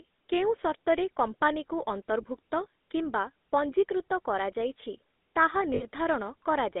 କେଉଁ ସର୍ତ୍ତରେ କମ୍ପାନୀକୁ ଅନ୍ତର୍ଭୁକ୍ତ କିମ୍ବା ପଞ୍ଜୀକୃତ କରାଯାଇଛି ତାହା ନିର୍ଦ୍ଧାରଣ